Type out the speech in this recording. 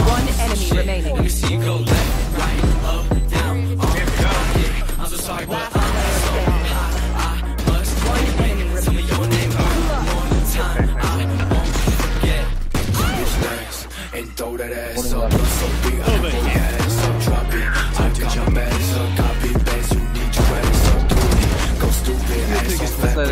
One enemy shit. remaining. Let me see you go left, right, up, down. All Here we go. Yeah, I'm so sorry, but I'm so and throw that ass up. So big, i ass drop it. I copy you need credit, so do it. Go stupid, fat,